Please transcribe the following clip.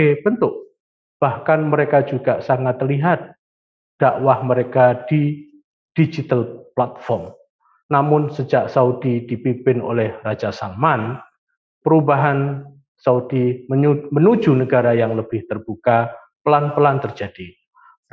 bentuk. Bahkan mereka juga sangat terlihat dakwah mereka di digital platform. Namun sejak Saudi dipimpin oleh Raja Salman, perubahan Saudi menuju negara yang lebih terbuka pelan-pelan terjadi.